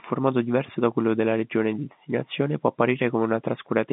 formato diverso da quello della regione di destinazione può apparire come una trascuratezza